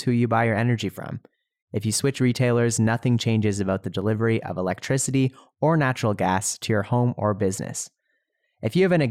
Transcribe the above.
who you buy your energy from. If you switch retailers, nothing changes about the delivery of electricity or natural gas to your home or business. If you have an